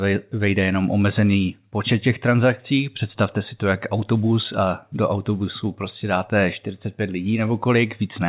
vejde jenom omezený počet těch transakcí. Představte si to jak autobus a do autobusu prostě dáte 45 lidí nebo kolik, víc